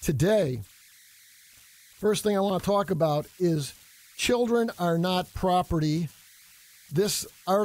today, first thing I want to talk about is children are not property. This